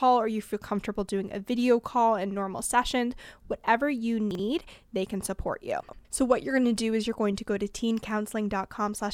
call, or you feel comfortable doing a video call and normal sessions, whatever you need, they can support you. So what you're going to do is you're going to go to teencounseling.com slash